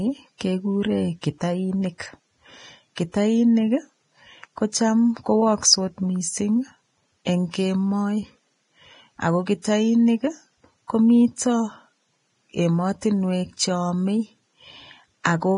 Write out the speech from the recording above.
kekuren kitainik, kitainik kocham kowokso mising eng' kemoi ak ko kitainik komito emotinwek cheome ak ko